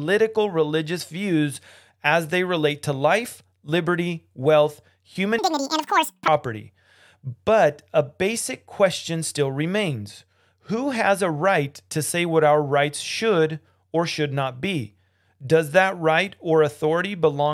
political religious views as they relate to life, liberty, wealth, human dignity, and of course, property. But a basic question still remains Who has a right to say what our rights should or should not be? Does that right or authority belong